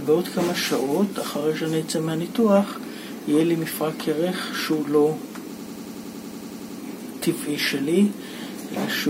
בעוד כמה שעות, אחרי שאני אצא מהניתוח, יהיה לי מפרק ירך שהוא לא טבעי שלי, אלא